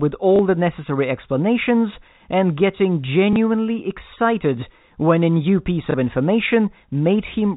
with all the necessary explanations, and getting genuinely excited when a new piece of information made him